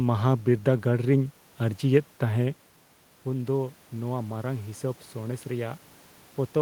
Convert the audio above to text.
ᱢᱟᱦᱟᱵᱤᱨᱫᱟᱹᱜᱟᱲ ᱨᱤᱧ ᱟᱨᱡᱤᱭᱮᱫ ᱛᱟᱦᱮᱸ ᱩᱱᱫᱚ ᱱᱚᱶᱟ ᱢᱟᱨᱟᱝ ᱦᱤᱥᱟᱹᱵᱽ ᱥᱟᱬᱮᱥ ᱨᱮᱭᱟᱜ ᱯᱚᱛᱚᱵ